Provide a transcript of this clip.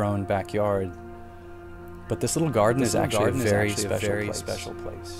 backyard, but this little garden is actually a very special place.